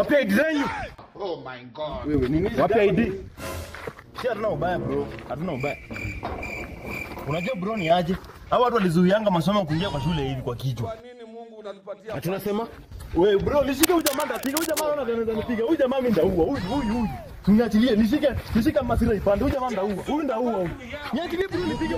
Wapi ID zenyu? Oh my god. Wewe nini? Wapi ID? Si hatuna ubaya bro, hatuna ubaya. Unajua bro ni aje? Hao watu walizuianga masomo kuingia kwa shule hivi kwa kichwa. Kwa nini Mungu unatupatia? Tunasema, wewe bro, nishike huyu jamaa ndapiga, huyu jamaa anaweza nipiga, huyu jamaa mimi ndaua, huyu huyu huyu. Niachilie, nishike, nishike masira ipande. Huyu jamaa ndaua. Huyu ndaua. Niachilie tu nipige